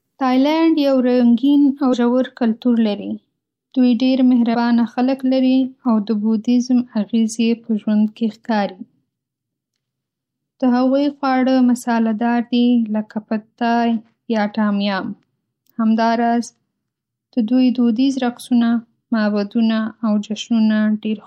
تايلنډ یو رنګین او ژور کلتور لري. دوی ډېر مهربانه خلک لري او د بودیزم اغېز یې په ژوند کې ښکاري. د هغوی خواړه مساله‌دار دي، لکه "پد تای" یا "ټام یام". همداراز، د دوی دودیز رقصونه، معبدونه او جشنونه ډېر